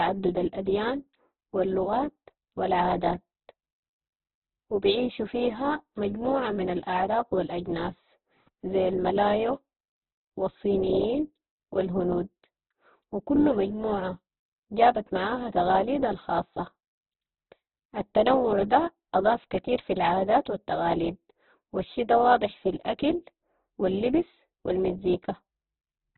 بتعدد ال اديان و اللغات و العادات و بعيشوا فيها مجموعة من ال اعراق و الاجناس، زي المالايو و الصينيين و الهنود و كل مجموعة جابت معها تقاليدها الخاصة، التنوع ده اضاف كتير في العادات و التقاليد و الشي ده واضح في الاكل و اللبس والمزيكا.